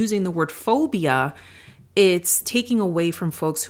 using the word phobia, it's taking away from folks who